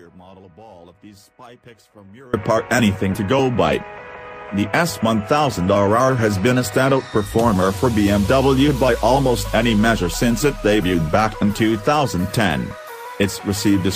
Europe are anything to go by. The S1000RR has been a standout performer for BMW by almost any measure since it debuted back in 2010. It's received a